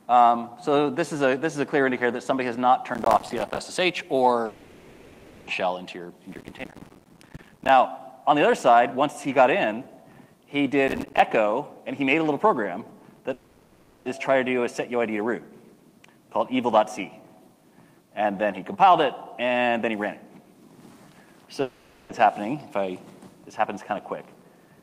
Um, so this is, a, this is a clear indicator that somebody has not turned off CFSSH or shell into your, into your container. Now, on the other side, once he got in, he did an echo and he made a little program that is try to do is set UID to root called evil.c. And then he compiled it, and then he ran it. So that's happening, if I, this happens kind of quick,